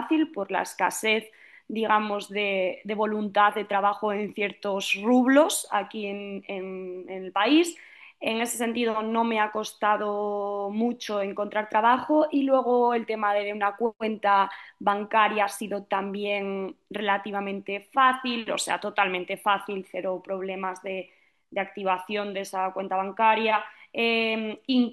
fácil por la escasez, digamos, de, de voluntad de trabajo en ciertos rublos aquí en, en- en el país. En ese sentido, no me ha costado mucho encontrar trabajo y luego el tema de una cuenta bancaria ha sido también relativamente fácil, o sea, totalmente fácil, cero problemas de de activación de esa cuenta bancaria. Eh,